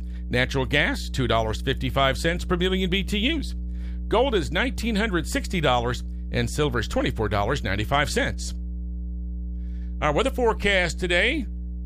Natural gas, $2.55 per million BTUs. Gold is $1,960 and silver is $24.95. Our weather forecast today